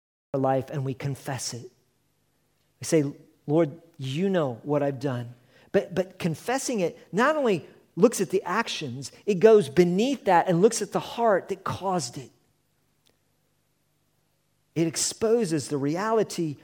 sin life and we confess it. We say, Lord, you know what I've done. But, but confessing it not only looks at the actions, it goes beneath that and looks at the heart that caused it. It exposes the reality